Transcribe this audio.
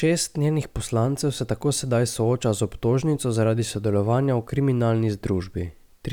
Šest njenih poslancev se tako sedaj sooča z obtožnico zaradi sodelovanja v kriminalni združbi,